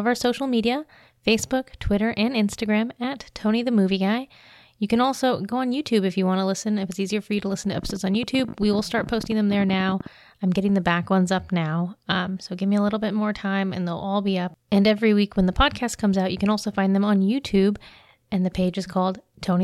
our social media Facebook, Twitter, and Instagram at Tony the Movie Guy. You can also go on YouTube if you want to listen. If it's easier for you to listen to episodes on YouTube, we will start posting them there now. I'm getting the back ones up now. Um, so give me a little bit more time and they'll all be up. And every week when the podcast comes out, you can also find them on YouTube. And the page is called Tony